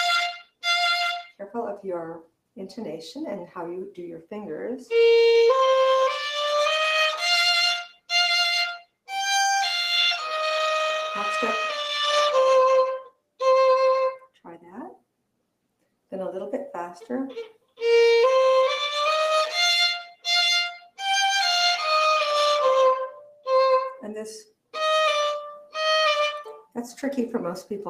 Careful of your intonation and how you do your fingers. Half step. Try that. Then a little bit faster. this. That's tricky for most people